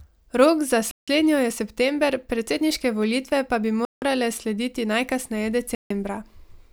Rok za slednjo je september, predsedniške volitve pa bi morale slediti najkasneje decembra.